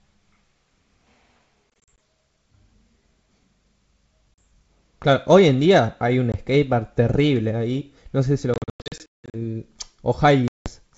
Claro, hoy en día hay un skatepark terrible ahí. No sé si lo conoces, el O'Higgins